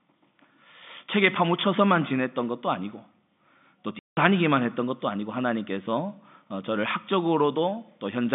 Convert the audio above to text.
책에 파묻혀서만 지냈던 것도 아니고 또 뛰어다니기만 했던 것도 아니고 하나님께서 저를 학적으로도 또